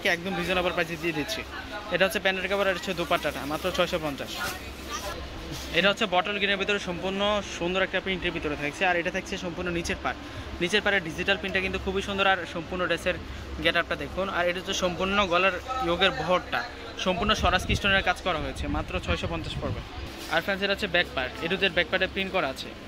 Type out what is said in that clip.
একদম রিজনেবল প্রাইসে দিয়ে দিচ্ছি এটা হচ্ছে প্যান্টের কাপড় আর হচ্ছে দুপাটাটা মাত্র ছয়শো পঞ্চাশ এটা হচ্ছে বটল গ্রিনের ভিতরে সম্পূর্ণ সুন্দর একটা প্রিন্টের ভিতরে থাকছে আর এটা থাকছে সম্পূর্ণ নিচের পার নিচের পারে ডিজিটাল প্রিন্টটা কিন্তু খুবই সুন্দর আর সম্পূর্ণ ড্রেসের গেট আপটা দেখুন আর এটা হচ্ছে সম্পূর্ণ গলার যোগের ভরটা সম্পূর্ণ স্বরাজ কৃষ্ণনের কাজ করা হয়েছে মাত্র ছয়শো পঞ্চাশ পড়বে আর ফ্রেন্ডস এটা হচ্ছে ব্যাক পার্ট এটুদের ব্যাক পার্টে প্রিন্ট করা আছে